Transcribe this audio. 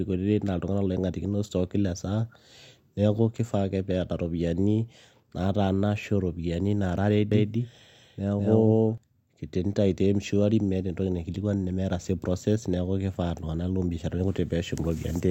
kutitik naa iltung'anak loing'atikino stock[cs[ kila saa neeku kifaa ake peeta iropiyiani nataana ashu iropiyiani nara ready neeku tenintai te mshwari meeta entoki naikilikuan nemeeta sii process neeku kifaa iltung'anak loombiasharani kutitik peeshum iropiyiani te